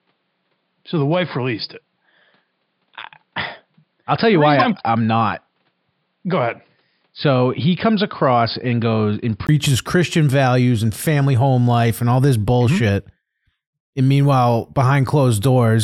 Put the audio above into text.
So the wife released it. I'll tell you why I'm, I'm not. Go ahead. So he comes across and goes and preaches Christian values and family home life and all this mm-hmm. bullshit. Mm-hmm. And meanwhile, behind closed doors,